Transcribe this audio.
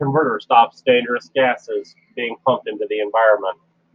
converter stops dangerous gases being pumped into the atmosphere.